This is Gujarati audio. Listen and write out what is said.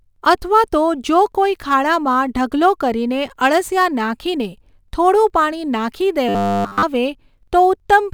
અથવા તો જો કોઈ ખાડામાં ઢગલો કરીને અળસિયાં નાખીને થોડું પાણી નાખી દેવામાં આવે તો ઉત્તમ